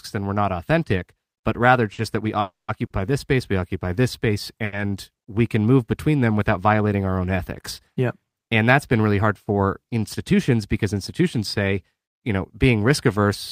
and we're not authentic, but rather just that we occupy this space, we occupy this space, and we can move between them without violating our own ethics. Yeah. And that's been really hard for institutions because institutions say, you know, being risk averse